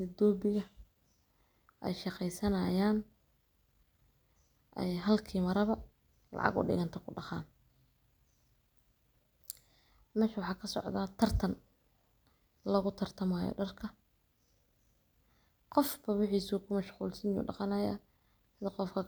doobiga ay shaqaysanayaan ay halkii marabo lacag u dhiganto ku dhaqaan. Meesha waxaa ka socdaa tartan lagu tartamayo dhaqidda dharka. Qof walba wixiisa ayuu ku mashquulsan yahay dhaqanayaa, sida qofka